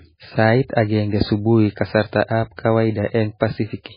Sait agenge subui kasarta ab kawaida eng Pasifiki